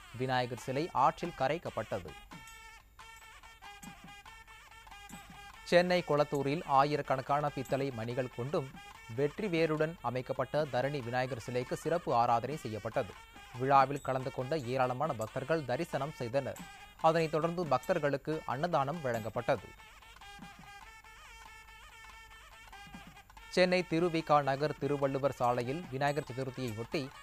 விநாயகர் சிலை ஆற்றில் கரைக்கப்பட்டது சென்னை கொளத்தூரில் ஆயிரக்கணக்கான பித்தளை மணிகள் கொண்டும் வெற்றி வேருடன் அமைக்கப்பட்ட தரணி விநாயகர் சிலைக்கு சிறப்பு ஆராதனை செய்யப்பட்டது விழாவில் கலந்து கொண்ட ஏராளமான பக்தர்கள் தரிசனம் செய்தனர் அதனைத் தொடர்ந்து பக்தர்களுக்கு அன்னதானம் வழங்கப்பட்டது சென்னை திருவிகா நகர் திருவள்ளுவர் சாலையில் விநாயகர் சதுர்த்தியை ஒட்டி